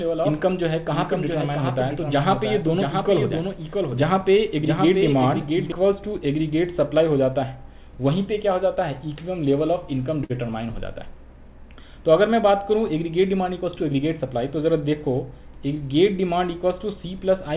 level of income जो है कहाँ पे डिटरमाइन होता है तो जहाँ पे ये दोनों इक्वल हो जाए जहाँ पे aggregate demand equals to aggregate supply हो जाता है वहीं पे क्या हो जाता है इक्विम लेवल ऑफ इनकम डिटरमाइन हो जाता है तो अगर मैं बात करूँ aggregate demand equals to aggregate supply तो ज़रा देखो aggregate demand equals to C plus I